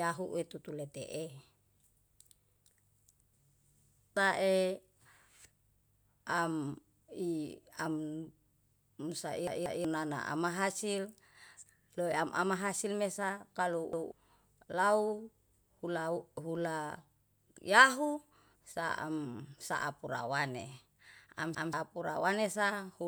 yahu e tutu letee. Tae am i am musaire nana amahasil loi amahasil mesa kalu lau ulau hula yahu saaem saaprauwane amsapu rawane sa